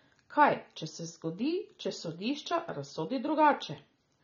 Kaj, če se zgodi, če sodišče razsodi drugače?